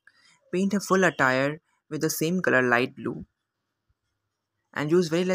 Paint a full attire with the same color light blue and use very less